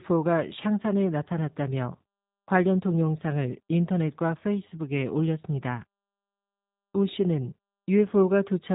UFO가 샹산에 나타났다며 관련 동영상을 인터넷과 페이스북에 올렸습니다. 우 씨는 UFO가 두